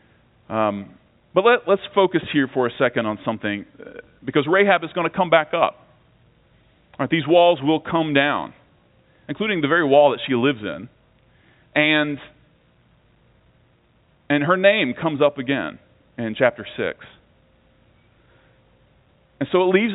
Um, but let, us focus here for a second on something, uh, because Rahab is going to come back up. All right, these walls will come down, including the very wall that she lives in. And, and her name comes up again in chapter 6. And so it leaves